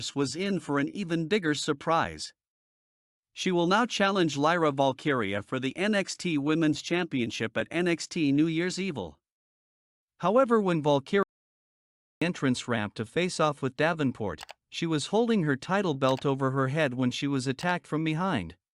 was in for an even bigger surprise. She will now challenge Lyra Valkyria for the NXT Women's Championship at NXT New Year's Evil. However, when Valkyria entrance ramp to face off with Davenport, she was holding her title belt over her head when she was attacked from behind.